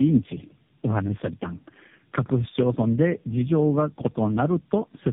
ビンチお話しさびたん各市町村で事情が異なると説